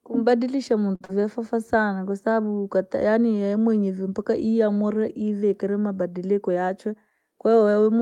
Kumbadilisha muntu vyafafa sana, kwasababu kwate yaani yeyemwenyewe vii yeeiamuree ivikire mabadiliko yachwe, kwahiyo wemuntu